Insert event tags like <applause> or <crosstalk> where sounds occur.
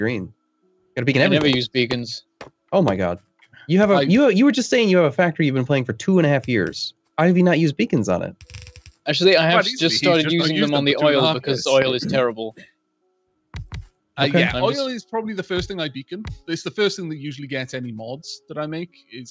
green. You got to beacon I everything. I never use beacons. Oh my god. You have a I, you you were just saying you have a factory you've been playing for two and a half years. Why have you not used beacons on it? Actually, I have just started just using them, on the oil because oil is terrible. <laughs> Uh, okay. Yeah, I'm oil just... is probably the first thing I beacon. It's the first thing that usually gets any mods that I make is